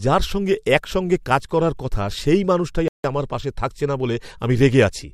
যার সঙ্গে একসঙ্গে কাজ করার কথা সেই মানুষটাই আমার পাশে থাকছে না বলে আমি রেগে আছি।